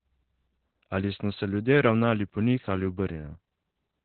Ali smo se ljudje ravnali po njih ali obrnjeno?